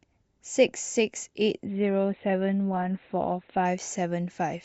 six six eight zero seven one four five seven five